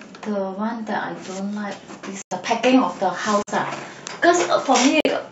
the one that I don't like is packing of the house lah cause uh for me uh